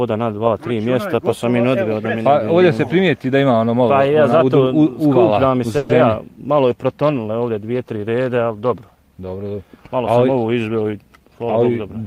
voda na dva, tri znači, mjesta, pa sam i nodio da mi pa, ne... Pa ovdje se primijeti da ima ono malo pa ja, zato u, u, mi se ja, malo je protonule ovdje dvije, tri rede, ali dobro. Dobro, dobro. Malo sam ovo izbio i... Ali, dobro,